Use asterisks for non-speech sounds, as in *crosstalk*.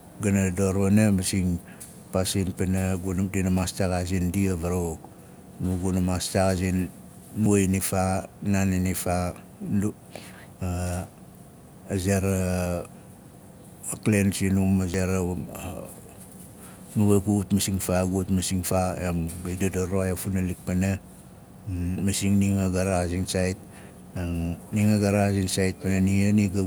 gana maaa texaazing ndia rarawuk. Nuwa funa maas texaazing nuwa inifaa naan inifaa *hesitation* a ze ra klen sinum a aze ra *hesitation* nuwa gu. wat masing faa gui wat masing faa em ga idador varaxai wana funalik pana *hesitation* ni anga ga